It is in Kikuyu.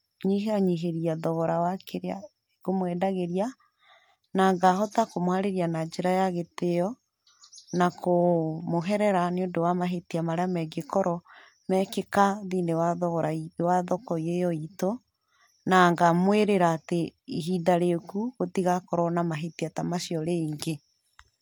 kũmũnyihanyihĩria thogora wa kĩndũ kĩrĩa ngũmwendagĩria, na ngahota kũmwarĩria na njĩra ya gĩtĩo, na kũmũherera nĩũndũ wa mahĩtia marĩa mangĩkorwo mekĩka thĩinĩ wa thoko ĩyo iitũ, na ngamwĩrĩra atĩ ihinda rĩũku gũtigakorwo na mahĩtia ta macio rĩngĩ.